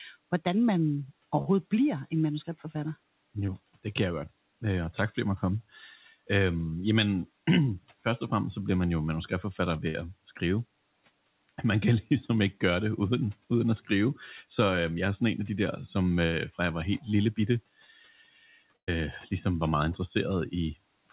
hvordan man overhovedet bliver en manuskriptforfatter? Jo, det kan jeg godt. Øh, og tak fordi jeg måtte komme. Øhm, jamen, først og fremmest så bliver man jo manuskriptforfatter ved at skrive. Man kan ligesom ikke gøre det uden, uden at skrive. Så øhm, jeg er sådan en af de der, som øh, fra jeg var helt lille bitte, øh, ligesom var meget interesseret i for